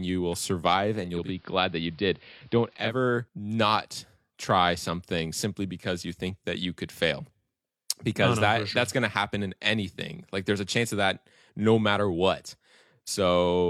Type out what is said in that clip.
you will survive and you'll be glad that you did. Don't ever not try something simply because you think that you could fail. Because no, no, that sure. that's going to happen in anything. Like there's a chance of that no matter what. So